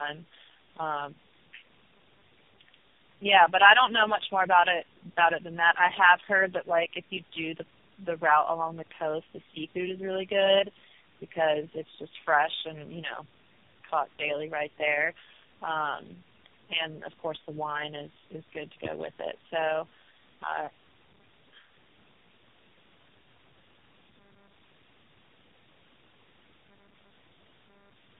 fun. Um, yeah, but I don't know much more about it about it than that. I have heard that like if you do the the route along the coast, the seafood is really good because it's just fresh and, you know, caught daily right there. Um, and of course the wine is is good to go with it. So, uh,